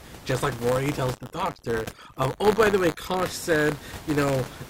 just like Rory tells the doctor of, oh, by the way, Kosh said, you know,